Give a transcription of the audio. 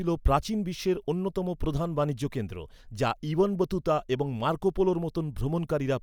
ছিল প্রাচীন বিশ্বের অন্যতম প্রধান বাণিজ্য কেন্দ্র, যা ইবন বতুতা এবং মার্কো পোলোর মতো ভ্রমণকারীরা